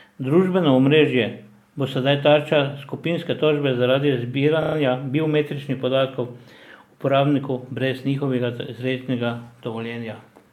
Družbeno omrežje bo sedaj tarča skupinske tožbe zaradi zbiranja biometričnih podatkov uporabnikov brez njihovega izrecnega dovoljenja.